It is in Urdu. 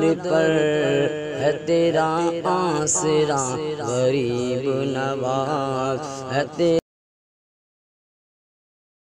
پر تیرا آسرا غریب نواز ہے تیرا